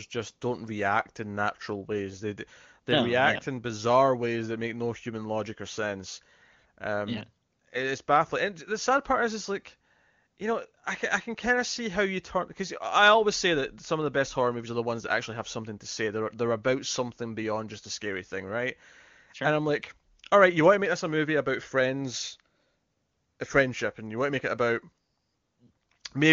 just don't react in natural ways. They they no, react yeah. in bizarre ways that make no human logic or sense. Um, yeah. It's baffling. And the sad part is, it's like you know, I, I can kind of see how you turn because I always say that some of the best horror movies are the ones that actually have something to say. They're they're about something beyond just a scary thing, right? Sure. And I'm like, all right, you want to make this a movie about friends, a friendship, and you want to make it about maybe